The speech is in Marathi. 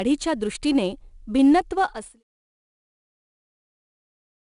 वाढीच्या दॄष्टीने भिन्नत्व असलेल्या मुलांच्या गरजाही भिन्न